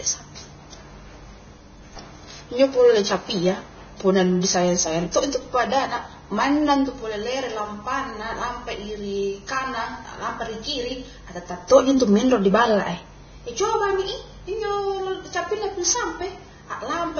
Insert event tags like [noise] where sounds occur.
sapia injo pole capia punna nu di sayang sayang to intu pada anak manna itu pole lere lampanna lampa ji ri kanang alampa ri kiri, atatta tokji intu minro ri balla [hesitation] coba mi i injo capinna pung sampe aklampa